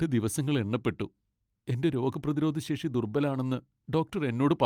ദിവസങ്ങൾ എണ്ണപ്പെട്ടു. എന്റെ രോഗപ്രതിരോധ ശേഷി ദുർബലാണെന്ന് ഡോക്ടർ എന്നോട്